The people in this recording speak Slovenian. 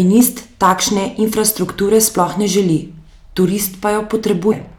alpinist takšne infarstrukture sploh ne želi, turist pa jo potrebuje.